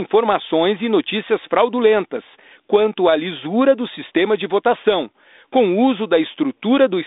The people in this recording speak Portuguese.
desinformações e notícias fraudulentas quanto à lisura do sistema de votação, com uso da estrutura do